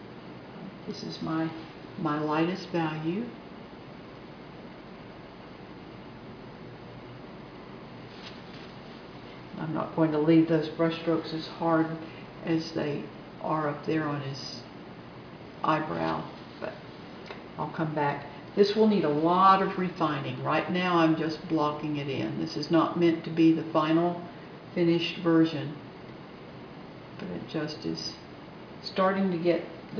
this is my, my lightest value. I'm not going to leave those brushstrokes as hard as they are up there on his eyebrow, but I'll come back. This will need a lot of refining. Right now I'm just blocking it in. This is not meant to be the final finished version, but it just is starting to get the